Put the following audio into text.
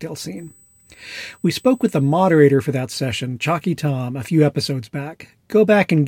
scene. We spoke with the moderator for that session, Chockie Tom, a few episodes back. Go back and